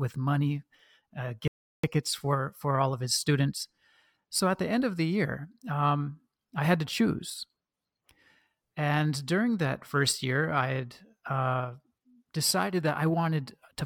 with money uh, getting tickets for for all of his students. So at the end of the year, um, I had to choose. And during that first year, I had uh, decided that I wanted to